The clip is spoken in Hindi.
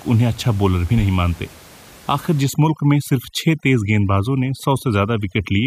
उन्हें अच्छा बॉलर भी नहीं मानते आखिर जिस मुल्क में सिर्फ छह तेज गेंदबाजों ने सौ से ज्यादा विकेट लिए